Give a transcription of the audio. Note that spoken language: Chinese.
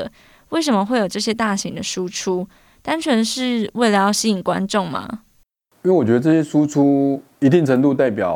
了。为什么会有这些大型的输出？单纯是为了要吸引观众吗？因为我觉得这些输出一定程度代表，